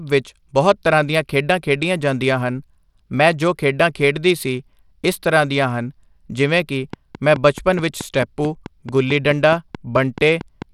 ਵਿੱਚ ਬਹੁਤ ਤਰ੍ਹਾਂ ਦੀਆਂ ਖੇਡਾਂ ਖੇਡੀਆਂ ਜਾਂਦੀਆਂ ਹਨ, ਮੈਂ ਜੋ ਖੇਡਾਂ ਖੇਡਦੀ ਸੀ, ਇਸ ਤਰ੍ਹਾਂ ਦੀਆਂ ਹਨ, ਜਿਵੇਂ ਕਿ- ਮੈਂ ਬਚਪਨ ਵਿੱਚ ਸਟੈਪੂ, ਗੁੱਲੀ ਡੰਡਾ, ਬੰਟੇ,